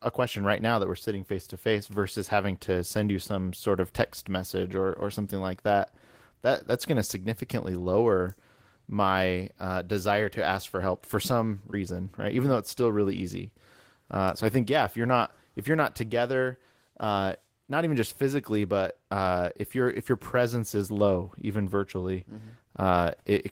a question right now that we're sitting face to face versus having to send you some sort of text message or, or something like that, that that's going to significantly lower my uh, desire to ask for help for some reason, right? Even though it's still really easy. Uh, so I think yeah, if you're not if you're not together uh, not even just physically, but uh, if your if your presence is low, even virtually, mm-hmm. uh, it, it,